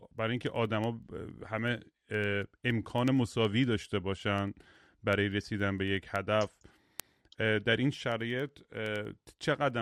برای اینکه آدما همه امکان مساوی داشته باشن برای رسیدن به یک هدف در این شرایط چه قدمایی